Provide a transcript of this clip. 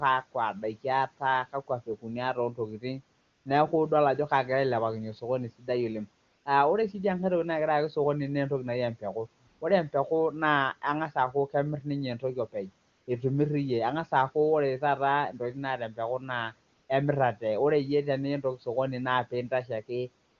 kakua daiki aata, kakua pekuni aata oo ntokiting' neeku idol ajo kaagira ailepakinyie osokoni sidai oleng' neeku ore sii dii enkae toki nagiraa ayaki osokoni naa entoki najii empeku, ore empeku naa engasa aaku kemirr ninye entoki openly itu imirr iye engasa aaku ore taata intokiting' naata empeku naa emirrr atee, ore iye teniyieu osokoni naa pee intasho ake